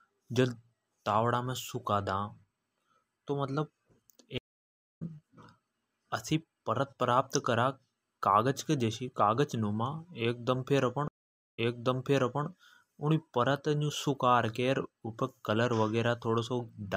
तावडा मे सुखा दा तो अपण आ एसी परत प्राप्त करा कागज़ के जसि। फेर् उपे कलर तोड़ो यू